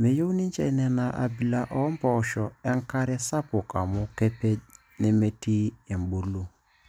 Meyieu ninche Nena abila empooshoi enkare sapuk amuu kepej nemitiki ebulu.